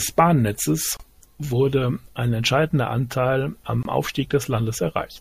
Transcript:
Bahnnetzes wurde ein entscheidender Anteil am Aufstieg des Landes erreicht.